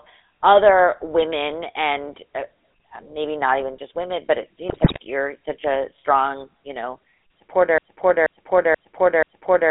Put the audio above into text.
other women and uh, uh, maybe not even just women, but it seems like you're such a strong, you know, supporter know